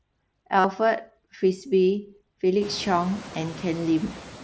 Alfred Frisby Felix Cheong and Ken Lim